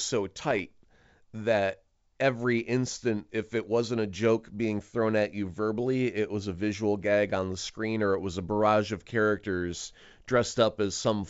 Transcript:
so tight that every instant, if it wasn't a joke being thrown at you verbally, it was a visual gag on the screen or it was a barrage of characters dressed up as some